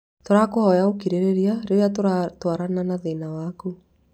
Tũragũhoya ũkirĩrĩria rĩrĩa tũratwarana na thĩna waku.